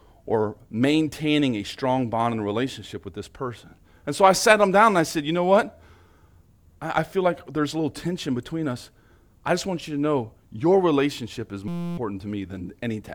or maintaining a strong bond and relationship with this person? And so I sat him down and I said, You know what? I, I feel like there's a little tension between us. I just want you to know your relationship is important to me than any